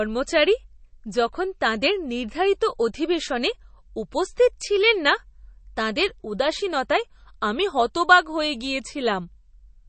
কর্মচারী যখন তাঁদের নির্ধারিত অধিবেশনে উপস্থিত ছিলেন না, তাঁদের উদাসীনতায় আমি হতবাক হয়ে গিয়েছিলাম।